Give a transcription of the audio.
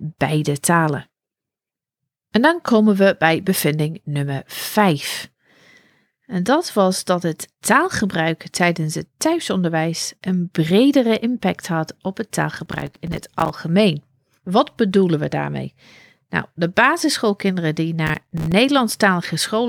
beide talen. En dan komen we bij bevinding nummer 5. En dat was dat het taalgebruik tijdens het thuisonderwijs een bredere impact had op het taalgebruik in het algemeen. Wat bedoelen we daarmee? Nou, de basisschoolkinderen die naar Nederlandstalige scholen